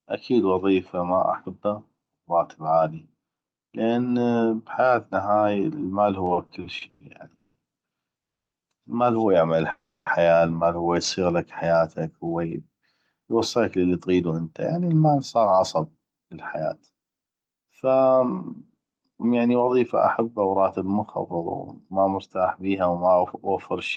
اكيد وظيفة ما احبه وبراتب عالي لان بحياتنا هاي المال هو كلشي المال هو يعمل الحياة المال هو يصيغلك حياتك هويوصلك للي تغيدو انته المال صاغ عصب للحياة ف يعني وظيفة احبه وراتب منخفض ومامرتاح بيها وما اوفر الشي